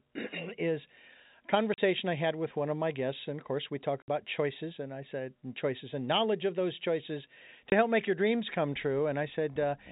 is conversation I had with one of my guests. And of course, we talk about choices. And I said, and choices and knowledge of those choices to help make your dreams come true. And I said, uh,